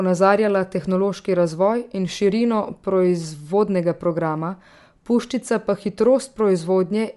ponazarjala tehnološki razvoj in širino proizvodnega programa, puščica pa hitrost proizvodnje